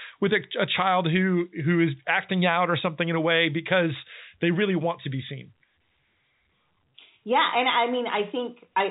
with a, a child who who is acting out or something in a way because they really want to be seen? Yeah, and I mean, I think I,